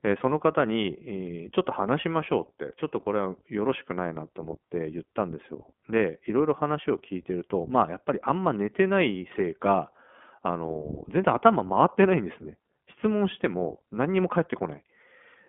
えその方に、えー、ちょっと話しましょうって、ちょっとこれはよろしくないなと思って言ったんですよ。で、いろいろ話を聞いてると、まあやっぱりあんま寝てないせいか、あのー、全然頭回ってないんですね。質問しても何にも返ってこない。